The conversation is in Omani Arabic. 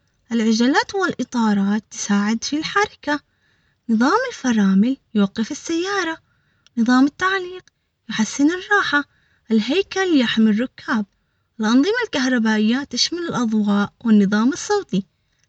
العجلات، والإطارات تساعد في الحركة. نظام الفرامل يوقف السيارة، نظام التعليق يحسن الراحة، الهيكل يحمل ركاب الأنظمة الكهربائية تشمل الأضواء والنظام الصوتي.